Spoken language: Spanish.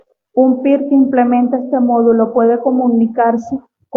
Un "peer" que implementa este módulo puede comunicarse